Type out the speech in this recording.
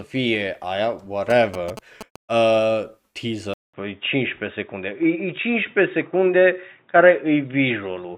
fie aia, whatever. Uh, teaser, păi 15 secunde. E, e 15 secunde care e visualul.